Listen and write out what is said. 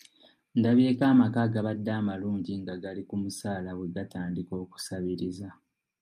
Ndabyeko amaka agabadde amalungi nga gali ku musaala bwe gatandika okusabiriza.